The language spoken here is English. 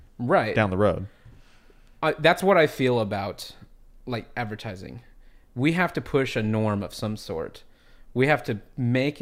Right. Down the road. Uh, that's what I feel about like advertising. We have to push a norm of some sort. We have to make